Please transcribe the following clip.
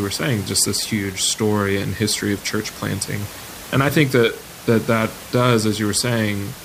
were saying, just this huge story and history of church planting. And I think that that, that does, as you were saying,